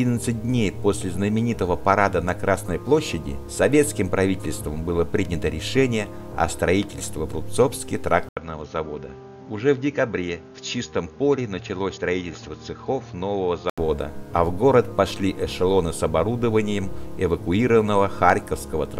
11 дней после знаменитого парада на Красной площади, советским правительством было принято решение о строительстве в Рубцовске тракторного завода. Уже в декабре в чистом поле началось строительство цехов нового завода, а в город пошли эшелоны с оборудованием эвакуированного Харьковского